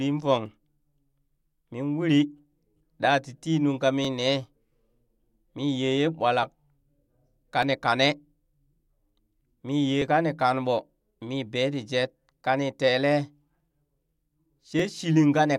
vong min uri daa titi nunka mii nee mii yee yee ɓolak kani kane mii yee kani kanɓoo, mii bee tii jet kani telee shee shiling kani